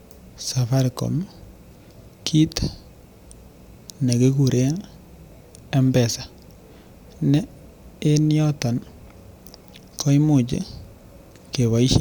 saparikom kiit nekikureen mpesa yotok